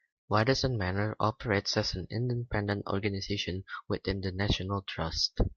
Waddesdon Manor operates as an independent organization within the National Trust.